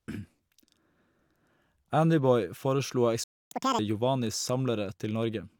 Andyboy foreslo å eksportere Yovanys samlere til Norge.